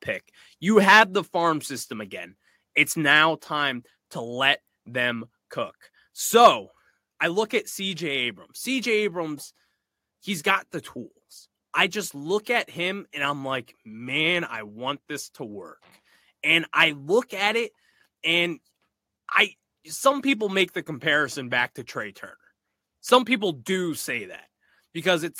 pick, you have the farm system again. It's now time to let them cook. So I look at CJ Abrams. CJ Abrams, he's got the tools. I just look at him and I'm like, man, I want this to work. And I look at it and I some people make the comparison back to Trea Turner. Some people do say that because it's